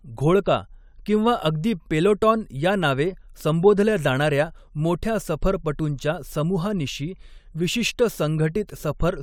घोळका किंवा अगदी पेलोटॉन या नावे संबोधल्या जाणाऱ्या मोठ्या सफरपटूंच्या समूहानिशी विशिष्ट संघटित सफर